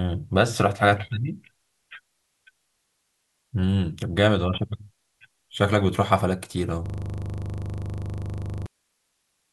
امم بس رحت حاجات تانية امم طب جامد والله. شك- شكلك بتروح حفلات كتير اهو